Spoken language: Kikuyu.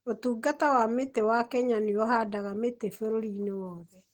Ũtungata wa Mĩtĩ wa Kenya nĩ ũhandaga mĩtĩ bũrũri-inĩ wothe.